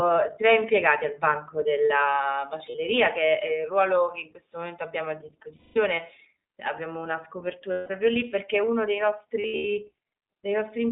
tre impiegati al banco della macelleria, che è il ruolo che in questo momento abbiamo a disposizione. Abbiamo una scopertura proprio lì perché uno dei nostri, dei nostri